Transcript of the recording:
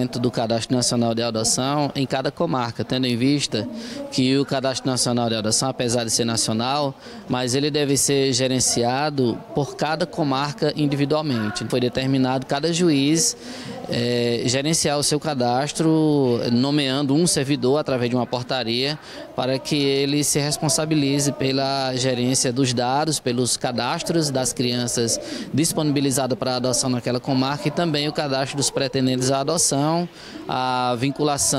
do Cadastro Nacional de Adoção em cada comarca, tendo em vista que o Cadastro Nacional de Adoção, apesar de ser nacional, mas ele deve ser gerenciado por cada comarca individualmente. Foi determinado cada juiz é, gerenciar o seu cadastro, nomeando um servidor através de uma portaria, para que ele se responsabilize pela gerência dos dados, pelos cadastros das crianças disponibilizadas para adoção naquela comarca e também o cadastro dos pretendentes à adoção, a